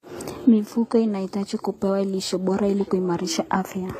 Mifugo inahitaji kupewa lishe bora ili kuimarisha afya.